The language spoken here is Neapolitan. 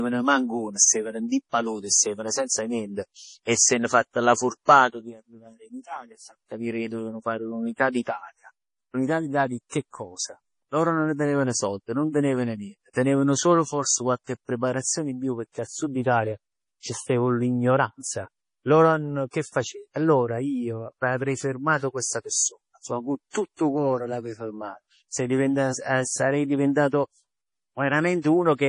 manc una, steven dint 'e paludi, steven senza niente e s'hann fatt la furbata di tornare in Italia e far capire che dovevano fare l'unità d'Italia. L'unità d'Italia che cosa? Loro nun teneven sord, nun teneven nient, tenevano solo forse cocc preparazione in più pecchè al Sud Italia c' stevn l'ignoranza. Loro non, che facevano? Allora io avrei fermato questa persona, cu tutt 'o cor l'avrei fermata se sarei diventato veramente uno che